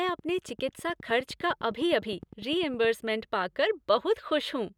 अपने चिकित्सा खर्च का अभी अभी रीइंबर्समेंट पा कर बहुत खुश हूँ।